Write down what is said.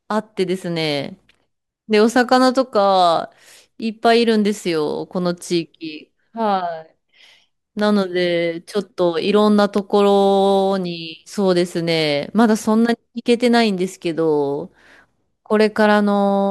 あってですね。で、お魚とかいっぱいいるんですよ、この地域。はい。なので、ちょっといろんなところに、そうですね、まだそんなに行けてないんですけど、これからの、